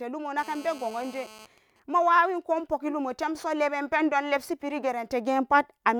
mawawi ko pulalomotemso mapendon le shiperi gente